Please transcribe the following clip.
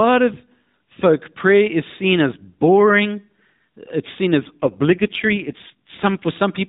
of folk, prayer is seen as boring, it's seen as obligatory, it's some, for some people,